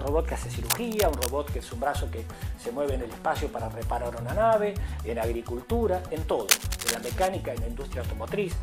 robot que hace cirugía, un robot que es un brazo que se mueve en el espacio para reparar una nave, en agricultura, en todo, en la mecánica, en la industria automotriz.